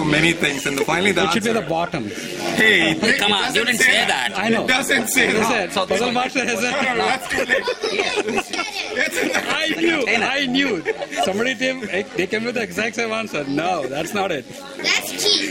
many things, and the, finally the It should answer. be the bottom. Hey, come on, you didn't say, say that. that. I know. It doesn't say that. So puzzle master has a. No, no, that's too late. yeah. it's I knew. I knew. Somebody came. Eh, they came with the exact same answer. No, that's not it. That's cheap.